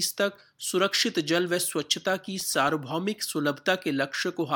तक सुरक्षित जल व स्वच्छता की सार्वभौमिक सुलभता के लक्ष्य को